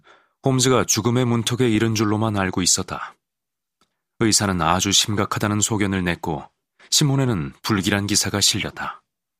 홈즈가 죽음의 문턱에 이른 줄로만 알고 있었다. 의사는 아주 심각하다는 소견을 냈고 신문에는 불길한 기사가 실렸다.